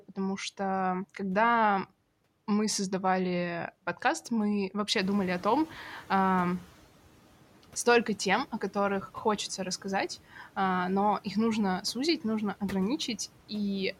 потому что когда мы создавали подкаст, мы вообще думали о том, э, столько тем, о которых хочется рассказать, э, но их нужно сузить, нужно ограничить и